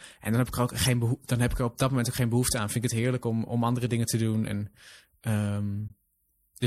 En dan heb ik er ook geen behoefte, dan heb ik er op dat moment ook geen behoefte aan. Vind ik het heerlijk om, om andere dingen te doen. En, ehm, dus